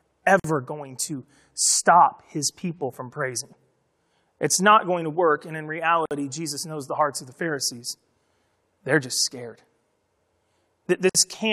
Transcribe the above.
ever going to stop his people from praising. It's not going to work, and in reality, Jesus knows the hearts of the Pharisees. They're just scared. That this can't